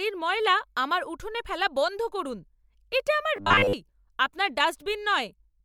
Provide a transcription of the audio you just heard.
ময়লা আমার উঠানে ফেলা বন্ধ করুন। এটা আমার বাড়ি, আপনার ডাস্টবিন নয়!